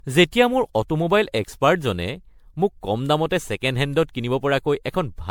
যেতিয়া মোৰ অটোমোবাইল এক্সপাৰ্টজনে মোক কমদামতে ছেকেণ্ডহেণ্ডত কিনিব পৰাকৈ এখন